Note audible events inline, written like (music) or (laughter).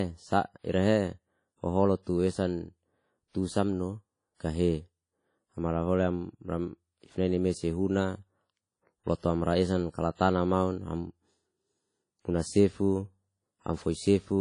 (hesitation) oholu tu esan tu samno kahe. Malaholem (hesitation) ifni ne mese huna lotom ra esan kalatana maun (hesitation) huna sefu, am foi sefu,